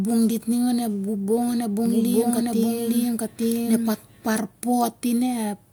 Lubung dit ning onep bob bong onep bong lim kating, nep pat arpot inep